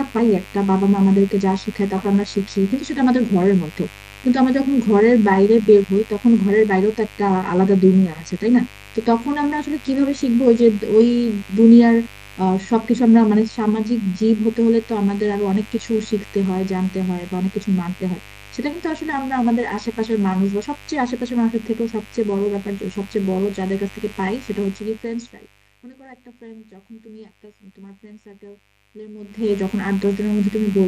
পাই একটা বাবা মা আমাদেরকে যা শিখায় তারপর আমরা শিখি কিন্তু সেটা আমাদের ঘরের মধ্যে কিন্তু আমরা যখন ঘরের বাইরে বের হই তখন ঘরের বাইরেও তো একটা আলাদা দুনিয়া আছে তাই না তো তখন আমরা আসলে কিভাবে শিখবো ওই যে ওই দুনিয়ার আহ, সবকিছু আমরা মানে সামাজিক জীব হতে হলে তো আমাদের আরো অনেক কিছু শিখতে হয় জানতে হয় বা অনেক কিছু মানতে হয় সেটা কিন্তু আসলে আমরা আমাদের আশেপাশের মানুষ বা সবচেয়ে আশেপাশের মানুষের থেকেও সবচেয়ে বড় ব্যাপার যে- সবচেয়ে বড় যাদের কাছ থেকে পাই সেটা হচ্ছে কি ফ্রেন্ডসরাই মনে করো একটা ফ্রেন্ড যখন তুমি একটা তোমার ফ্রেন্ড সার্কেল এর মধ্যে যখন আট দশ জনের মধ্যে তুমি